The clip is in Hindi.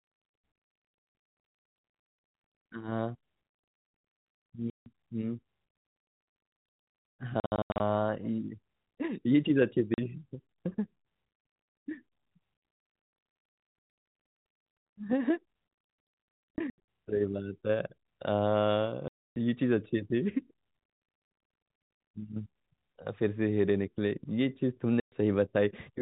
हाँ हम्म हम्म हाँ ये, ये चीज अच्छी थी सही बात है आ, ये चीज अच्छी थी हम्म, आ, फिर से हीरे निकले ये चीज तुमने सही बताई क्योंकि